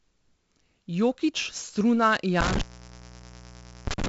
Jokić, Struna, Janža,